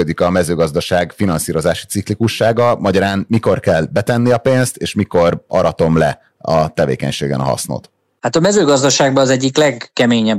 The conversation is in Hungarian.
a mezőgazdaság finanszírozási ciklikussága, magyarán mikor kell betenni a pénzt, és mikor aratom le a tevékenységen a hasznot. Hát a mezőgazdaságban az egyik legkeményebb